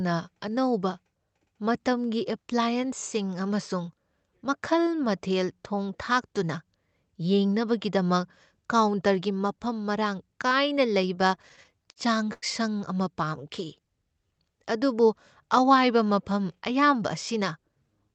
ꯑꯅꯧꯕ ꯃꯇꯝꯒꯤ ꯑꯦꯄ꯭ꯂꯥꯌꯦꯟꯁꯁꯤꯡ ꯑꯃꯁꯨꯡ ꯃꯈꯜ ꯃꯊꯦꯜ ꯊꯣꯡ ꯊꯥꯛꯇꯨꯅ ꯌꯦꯡꯅꯕꯒꯤꯗꯃꯛ ꯀꯥꯎꯟꯇꯔꯒꯤ ꯃꯐꯝ ꯃꯔꯥꯡ ꯀꯥꯏꯅ ꯂꯩꯕ ꯆꯥꯛꯁꯪ ꯑꯃ ꯄꯥꯝꯈꯤ, ꯑꯗꯨꯕꯨ ꯑꯋꯥꯏꯕ ꯃꯐꯝ ꯑꯌꯥꯝꯕ ꯑꯁꯤꯅ